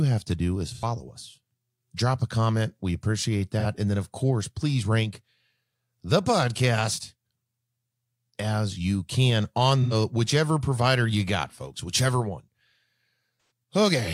have to do is follow us. Drop a comment. We appreciate that. And then, of course, please rank the podcast as you can on the whichever provider you got, folks, whichever one. Okay.